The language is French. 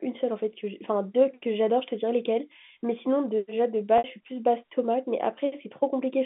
une seule, en fait, que j'- enfin deux que j'adore, je te dirais lesquelles. Mais sinon, déjà, de base, je suis plus base tomate. Mais après, c'est trop compliqué, je